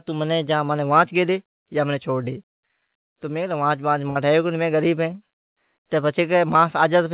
تو یا من وانچ ڈی یا تو من چھوڑ ڈی بس ، پچھی آخریم اوی کلی تو آجاس